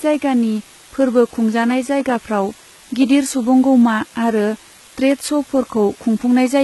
जायगानि फोरबो खुंजानाय जायगाफ्राव गिदिर सुबुंगौमा आरो ट्रेड श'फोरखौ खुंफुंनाय